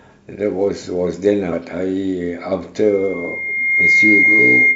that was was then ah but I after as you grow